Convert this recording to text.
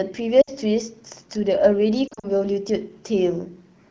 previous twists to the already convoluted tale